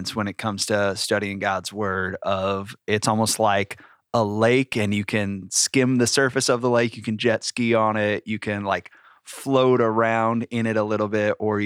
when it comes to studying God's word of it's almost like a lake and you can skim the surface of the lake. You can jet ski on it. You can like float around in it a little bit, or you